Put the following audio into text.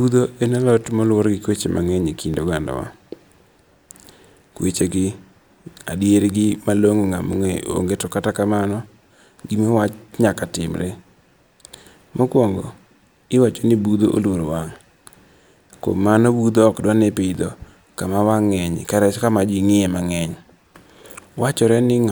Butho en alot ma luwore gi kweche mangeny e kind odangawa, kwechegi adierigi malongo' to nga'ma onge'yo onge' to kata kamano gima owach nyaka timre. Mokuongo' iwacho ni butho oluoro wang', kuom mano butho okdwani ipitho kama wang' nge'nye kata kama ji ngi'ye mange'ny, wachore ni